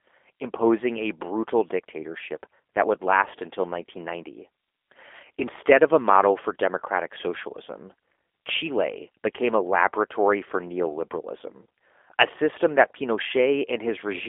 imposing a brutal dictatorship that would last until 1990. Instead of a model for democratic socialism, Chile became a laboratory for neoliberalism, a system that Pinochet and his